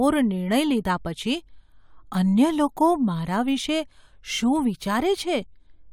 નિર્ણય લીધા પછી અન્ય લોકો મારા વિશે શું વિચારે છે